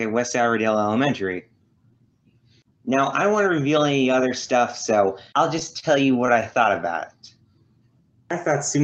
at West Aberdale Elementary. Now, I don't want to reveal any other stuff, so I'll just tell you what I thought about it. I thought Sumo